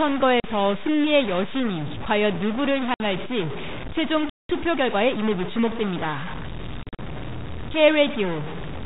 중간선거에서 승리의 여신이 과연 누구를 향할지 최종 투표 결과에 이목이 주목됩니다. K-Radio